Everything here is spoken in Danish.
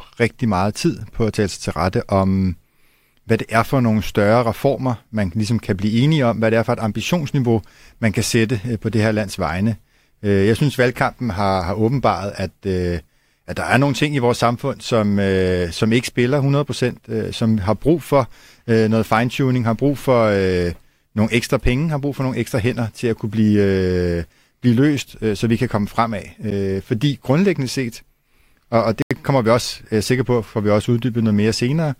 rigtig meget tid på at tale sig til rette om, hvad det er for nogle større reformer, man ligesom kan blive enige om, hvad det er for et ambitionsniveau, man kan sætte øh, på det her lands vegne. Øh, jeg synes, valgkampen har, har åbenbaret, at, øh, at der er nogle ting i vores samfund, som, øh, som ikke spiller 100%, øh, som har brug for øh, noget fine-tuning, har brug for øh, nogle ekstra penge, har brug for nogle ekstra hænder til at kunne blive... Øh, blive løst, øh, så vi kan komme fremad. Øh, fordi grundlæggende set, og, og det kommer vi også øh, sikker på, får vi også uddybet noget mere senere,